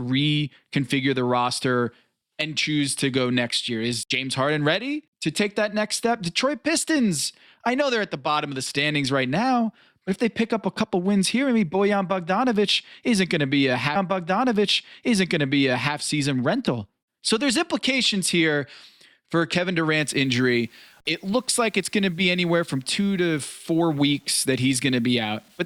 reconfigure the roster and choose to go next year? Is James Harden ready to take that next step? Detroit Pistons. I know they're at the bottom of the standings right now, but if they pick up a couple wins here, I mean, Bojan Bogdanovic isn't going to be a half season rental. So there's implications here for Kevin Durant's injury. It looks like it's going to be anywhere from two to four weeks that he's going to be out. But